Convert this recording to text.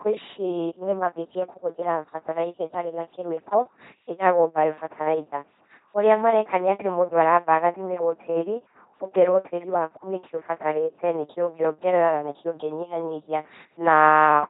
ici nĩ mambĩtie kũhũthĩra bataraitha ĩtarĩ na chemical, ĩtagwo bio bataraitha. Ũrĩa mareka mũndũ aramba gũthimĩrwo tĩri, ũkerwo tĩri wakũ nĩkĩĩ ũbatarĩte, nĩkĩĩ ũngĩongerera na nĩkĩĩ ũngĩnyiha nyihia. Na